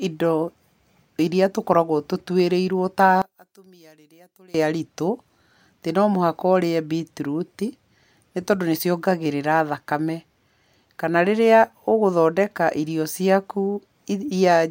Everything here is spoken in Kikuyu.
indo iria tũkũragwo tũtuĩrĩirwo ta atumia rĩrĩa tũrĩ aritũ, atĩ no mũhaka ũrĩa mbitirĩti, nĩ tondũ nĩ ciongagĩrĩra thakame. Kana rĩrĩa ũgthondeka irio ciaku iria